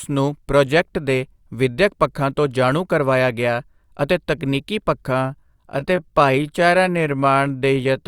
ਨੂੰ ਪ੍ਰੋਜੈਕਟ ਦੇ ਵਿਦਿਅਕ ਪੱਖਾਂ ਤੋਂ ਜਾਣੂ ਕਰਵਾਇਆ ਗਿਆ ਅਤੇ ਤਕਨੀਕੀ ਪੱਖਾਂ ਅਤੇ ਭਾਈਚਾਰਾ ਨਿਰਮਾਣ ਦੇ ਯਤਨਾਂ